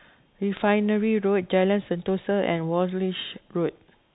Refinery Road Jalan Sentosa and Walshe Road